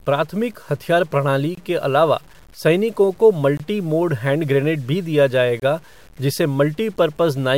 प्राथमिक हथियार प्रणाली के अलावा सैनिकों को मल्टी मोड हैंड ग्रेनेड भी दिया जाएगा, जिसे मल्टीपरपज़ नाइफ़